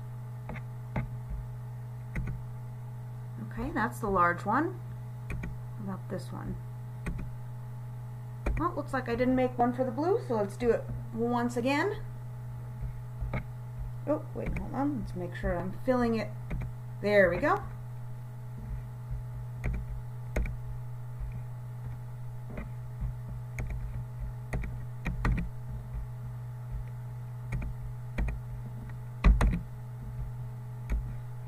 that's the large one. How about this one? Well, looks like I didn't make one for the blue, so let's do it once again. Oh, wait, hold on. Let's make sure I'm filling it. There we go.